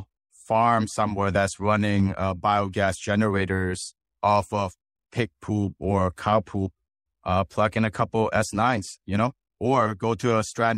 farm somewhere that's running uh, biogas generators off of pig poop or cow poop, uh, plug in a couple S9s, you know, or go to a stranded